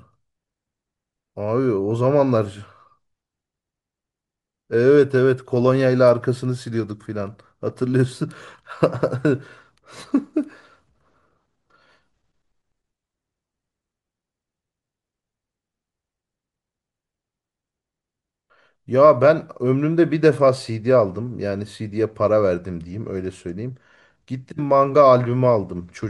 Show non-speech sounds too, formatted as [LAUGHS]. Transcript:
Abi o zamanlar evet evet kolonyayla arkasını siliyorduk filan. Hatırlıyorsun. [LAUGHS] Ya ben ömrümde bir defa CD aldım. Yani CD'ye para verdim diyeyim öyle söyleyeyim. Gittim manga albümü aldım